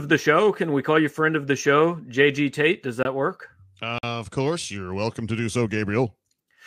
of the show. Can we call you friend of the show, JG Tate? Does that work? Uh, of course, you're welcome to do so, Gabriel.